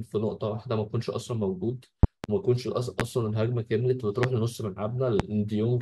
في نقطه واحده ما يكونش اصلا موجود وما يكونش الأص- اصلا الهجمه كملت وتروح لنص ملعبنا لأن ديونج